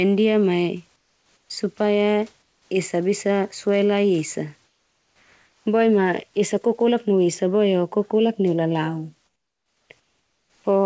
ndia mai supaya esa bisa sue lai esa, boe ma esa kokolak no esa boe o kokolak neulalau, fo